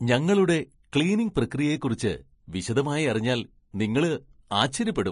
ഞങ്ങളുടെ ക്ലീനിംഗ് പ്രക്രിയയെക്കുറിച്ച് വിശദമായി അറിഞ്ഞാൽ നിങ്ങള് ആശ്ചര്യപ്പെടും